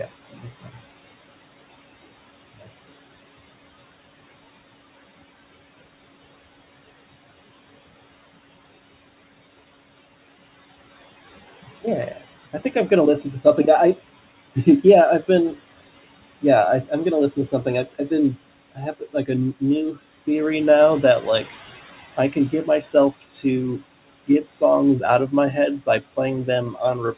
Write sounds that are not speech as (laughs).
that makes a lot of sense. Yeah. Yeah. I think I'm gonna listen to something. I (laughs) yeah, I've been yeah, I, I'm gonna listen to something. i I've been I have like a new theory now that like I can get myself to get songs out of my head by playing them on